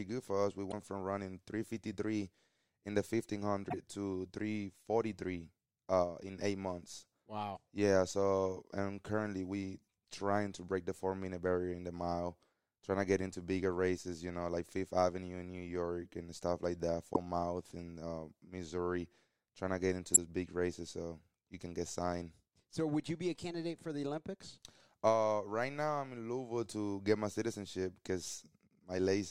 good for us. We went from running 353 in the 1500 to 343 uh, in eight months. Wow. Yeah. So and currently we trying to break the four minute barrier in the mile, trying to get into bigger races. You know, like Fifth Avenue in New York and stuff like that, Four Mouth in uh, Missouri trying to get into those big races so you can get signed. So, would you be a candidate for the Olympics? Uh, right now, I'm in Louisville to get my citizenship because my lazy,